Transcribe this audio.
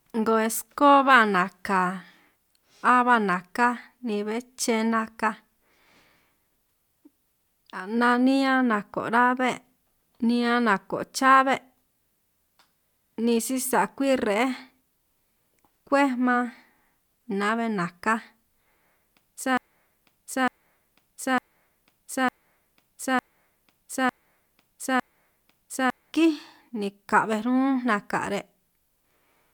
'Ngo eskoba naka a ba nakaj ni be'é che nakaj a' ni'hia nako' rabe' ni'hia nako chabe', ni sisa' kwi re'ej kwej man na'bbe nakaj sani kakíj ni ka'bbe ñunj naka' re',